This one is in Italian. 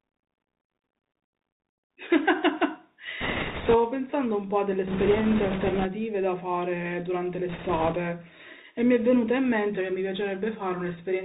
Stavo pensando un po' a delle esperienze alternative da fare durante l'estate e mi è venuta in mente che mi piacerebbe fare un'esperienza